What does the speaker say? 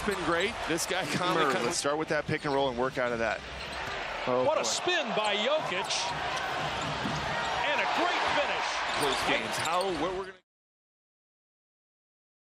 been great. This guy, Conley, Murray, let's start with that pick and roll and work out of that. Oh, what boy. a spin by Jokic. And a great finish. Close games. How, what we're going to go, what we're going to do what we're going to